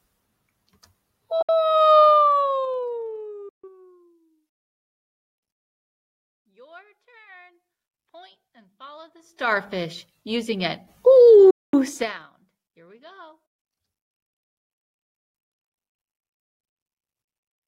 Ooh. Your turn. Point and follow the starfish using an ooh sound. Here we go.